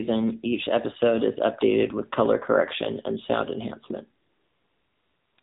season, each episode is updated with color correction and sound enhancement.